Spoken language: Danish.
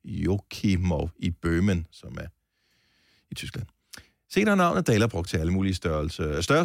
Joachimov i Bøhmen, som er i Tyskland. Senere navn er daler brugt til alle mulige størrelser. Større